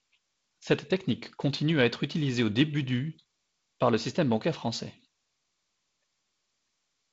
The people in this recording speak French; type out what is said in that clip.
Cette technique continue à être utilisée au début du par le système bancaire français.